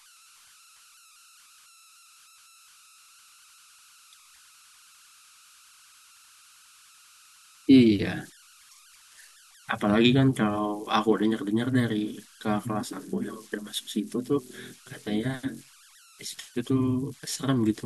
Iya, apalagi kan kalau aku dengar-dengar dari ke kelas aku yang udah masuk situ tuh katanya di situ tuh serem gitu